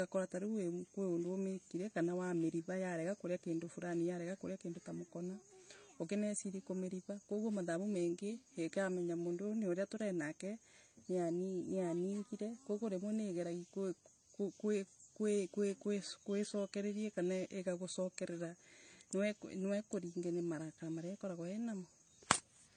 Igakonuo tariu kwi undu umikire kara wamiriva yarega kuria kindu Fulani, yarega kuria kindu ta mukona, ukineciira kumiriva koguo mathaa mau mengi ikamenya mundu uyu muria tureenake, niani niangire koguo rimwe niigeragi. Kwi kwi kwikwi kwicokereria kana igagucokerera nwaiikuringe ni marakara maria inamo.